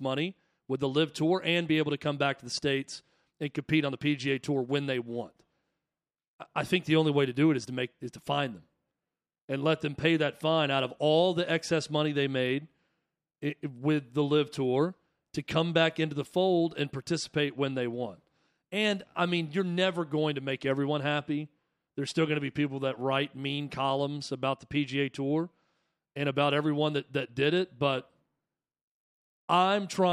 money with the LIV tour and be able to come back to the States and compete on the PGA Tour when they want. I think the only way to do it is to make is to find them and let them pay that fine out of all the excess money they made with the LIV tour to come back into the fold and participate when they want. And I mean, you're never going to make everyone happy. There's still going to be people that write mean columns about the PGA Tour and about everyone that that did it, but I'm trying